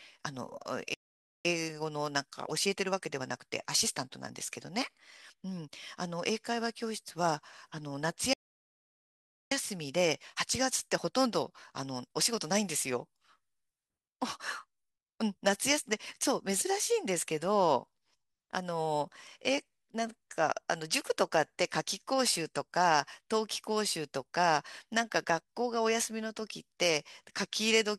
あの、英語のなんか教えてるわけではなくて、アシスタントなんですけどね。うん。あの、英会話教室は、あの、夏休みで、8月ってほとんど、あの、お仕事ないんですよ。うん、夏休みで、そう、珍しいんですけど、あの、え、なんか、あの、塾とかって夏期講習とか、冬季講習とか、なんか学校がお休みの時って、書き入れ時